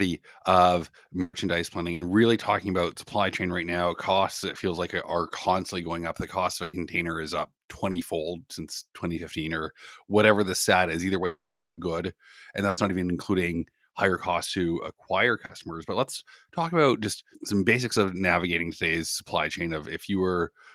gritty of merchandise planning and really talking about supply chain right now. Costs it feels like are constantly going up. The cost of a container is up twenty fold since 2015 or whatever the stat is. Either way, good, and that's not even including higher costs to acquire customers. But let's talk about just some basics of navigating today's supply chain of if you were